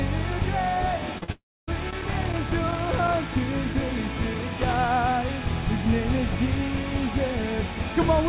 children. Clean as the hearts can face the guy. His name is Jesus. Come on,